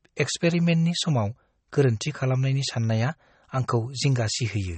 एक्सपेरिमेन्टनि समाव गोरोन्थि खालामनायनि सान्नाया आंखौ जिंगा सिहोयो।